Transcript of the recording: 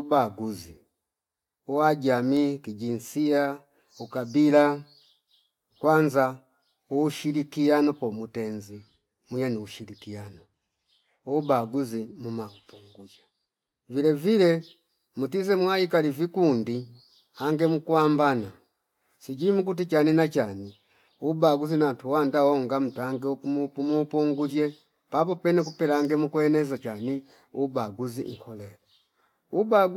zshyubaguzi wa jami kijinsia, ukabila kwanza ushirikiano pomu tenzi muye ni ushirikiano ubaguzi muma kupunguza vile vile mutize mwai kali vikundi ange mkwambana sijim kuti chanena chani ubaguzi nantuwanda honga mtange oku mupupu punguzie papo pene kupelange mukweneza chani ubaguzi nkolela. Ubaguzi